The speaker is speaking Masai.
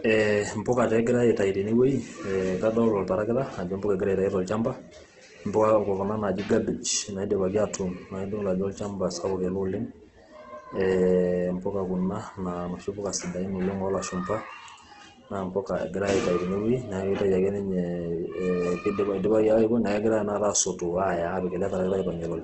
impuka taa egirae aaetayu tiatua olchampa, impuka kuna naaji cabbage naidipaki atuun, nadol ajo olchampa ele sapuk oleng, ee impika kuna naa inoshi puka sidain oleng, oolashumpa. naa mpuka egirae aetayu tenewueji. naa intayu ake, nidipaki neeku kegirae tenakata aasotu aaya aapik ele tarakita aaipang'ie